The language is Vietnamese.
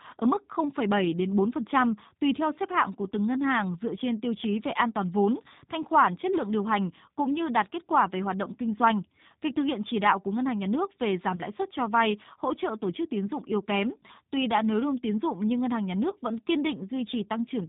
ở mức 0,7 đến 4% tùy theo xếp hạng của từng ngân hàng dựa trên tiêu chí về an toàn vốn, thanh khoản, chất lượng điều hành cũng như đạt kết quả về hoạt động kinh doanh. Việc thực hiện chỉ đạo của Ngân hàng Nhà nước về giảm lãi suất cho vay, hỗ trợ tổ chức tín dụng yếu kém. Tuy đã nới room tín dụng nhưng Ngân hàng Nhà nước vẫn kiên định duy trì tăng trưởng